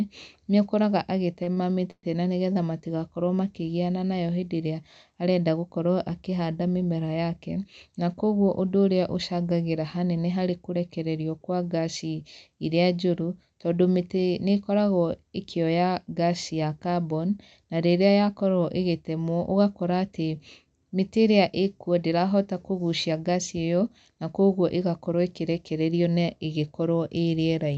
nĩũkoraga agĩtema mĩtĩ, na nĩgetha matigakorwo makĩgiyana nayo hĩndĩ ĩrĩa arenda gũkorwo akĩhanda mĩmera yake, na kwoguo ũndũ ũrĩa ũcangagĩra hanene harĩ kũrekererio kwa ngaci iria njũru, tondũ mĩtĩ nĩ ĩkoragwo ĩkĩoya ngaci ya kaboni, na rĩrĩa yakorwo ĩgĩtemwo ũgakora atĩ mĩtĩ ĩrĩa ĩkwo ndĩrahota kũgucia ngaci ĩyo, na kwoguo ĩgakorwo ĩkĩrekererio na ĩgĩkorwo ĩrĩera-inĩ.